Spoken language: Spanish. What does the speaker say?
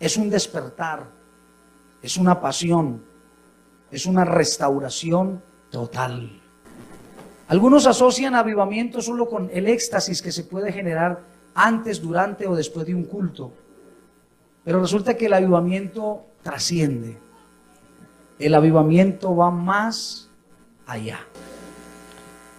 es un despertar, es una pasión, es una restauración total. Algunos asocian avivamiento solo con el éxtasis que se puede generar antes, durante o después de un culto. Pero resulta que el avivamiento trasciende. El avivamiento va más allá.